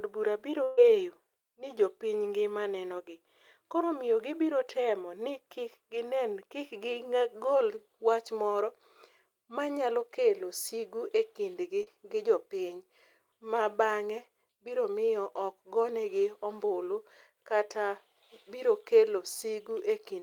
bura biro ng'eyo ni jopiny ngima nenogi, koro omiyo gibirotemo ni kik gigol wach moro manyalo kelo sigu e kindgi gi jopiny ma bang'e biro miyo okgone gi ombulu kata biro kelo sigu e